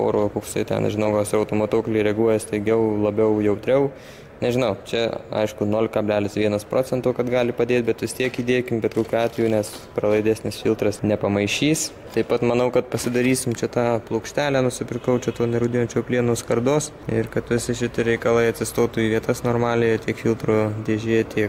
oro, koks tai ten, nežinau, gal automatokliai reaguoja staigiau, labiau jautriau, Nežinau, čia aišku 0,1 procentų, kad gali padėti, bet vis tiek įdėkim bet kokiu atveju, nes pralaidesnis filtras nepamaišys. Taip pat manau, kad pasidarysim čia tą plokštelę, nusipirkau čia to nerudinčio plieno skardos ir kad visi šitie reikalai atsistotų į vietas normaliai, tiek filtro dėžėje, tiek